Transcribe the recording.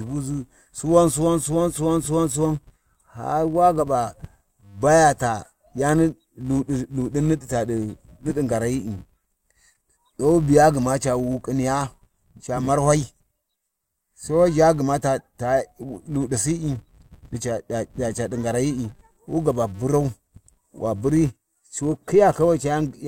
ʒhibuʒi Suwan, Suwan, Suwan suwan, har wagaba baya yani ta huɗini niɗin ta ngarayi’i. Sai wu biya gma ca wi wu kiniya ca mar Whai, sai wa ʒha gma ta-ta huɗasi’i ɗi Ca, ca ngorayi’i, wu gaba burau, wa buri Sai wa khiya kawai Ca